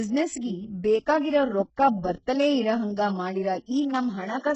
ಬಿಸನಸ್ಸಿಗಿ ಬೇಕಾಗಿರ ರೊಕ್ಕಾ ಬರ್ತಲೇ ಇರಹಂಗ ಮಾಡಿರ ‌ಈ ನಮ್‌ ಹಣಕಾಸ್